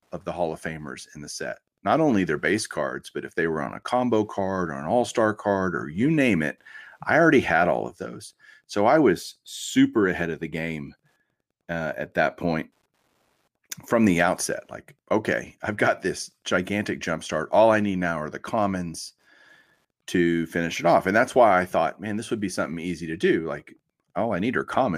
of the Hall of Famers in the set. Not only their base cards, but if they were on a combo card or an all star card or you name it, I already had all of those. So I was super ahead of the game uh, at that point from the outset. Like, okay, I've got this gigantic jumpstart. All I need now are the commons to finish it off. And that's why I thought, man, this would be something easy to do. Like, all oh, I need are commons.